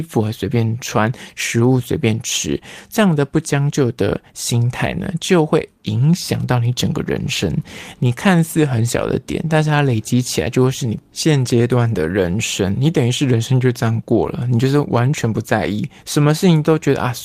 服随便穿，食物随便吃，这样的不将就的心态呢，就会。影响到你整个人生，你看似很小的点，但是它累积起来就会是你现阶段的人生。你等于是人生就这样过了，你就是完全不在意，什么事情都觉得啊